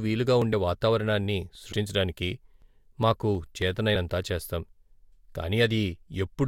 వీలుగా ఉండే వాతావరణాన్ని సృష్టించటానికి మాకు చేతనైనంత చేస్తాం, కానీ అది ఎప్పుడూ